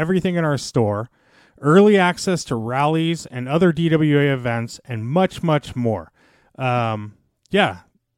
everything in our store, early access to rallies and other DWA events, and much, much more. Um, yeah,